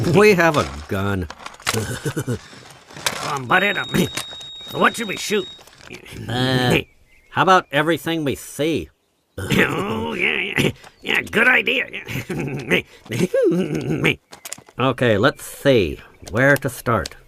we have a gun. Come, but it, what should we shoot? Uh, how about everything we see? oh, yeah, yeah, yeah, good idea. okay, let's see where to start.